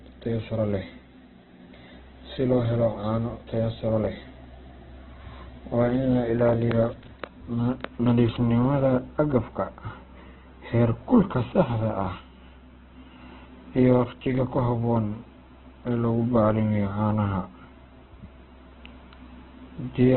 tayo sare leh, waa in la ilaaliyo nadiifnimada agabka, heerkulka saxda ah, iyo waqtiga ku habboon ee lagu bacrimiyo caanaha.